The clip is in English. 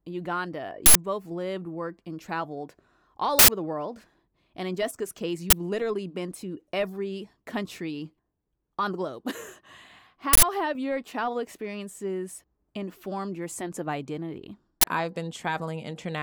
Uganda. You've both lived, worked, and traveled all over the world. And in Jessica's case, you've literally been to every country on the globe. How have your travel experiences informed your sense of identity? I've been traveling internationally